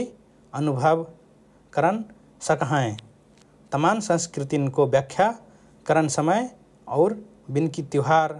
अनुभव करन सक्हएँ । तमान् संस्कृतिन्को व्याख्या करन समय और बिनकि त्युहार,